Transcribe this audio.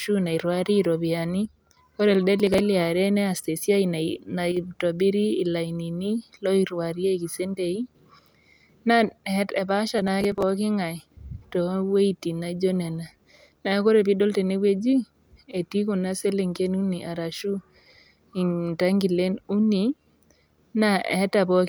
nairiwarie ilopiyiani ore ele likae liare neasita esiai naitobiri ilainini oiriwarieki sentei naa apaasha naa ake pooki ng'ae too wuejin naijo nena neaku kore pee idol tenewueji etii kuna selenk uni arashu ntakilen uni neata pookie